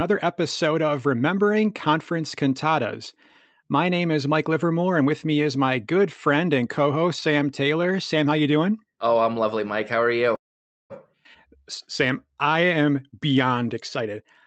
another episode of Remembering Conference Cantatas. My name is Mike Livermore, and with me is my good friend and co-host Sam Taylor. Sam, how you doing? Oh, I'm lovely, Mike. How are you? Sam, I am beyond excited.